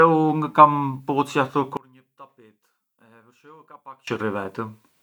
u ngë kam pulicjartur kur një tapit, përçë u ka pak çë rri vetëm,